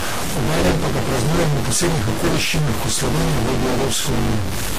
Obenem pa ga praznujemo v posebnih okoliščinah, ko Slovenija vodi Evropsko unijo.